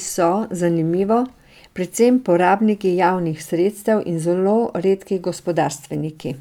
so, zanimivo, predvsem porabniki javnih sredstev in zelo redki gospodarstveniki.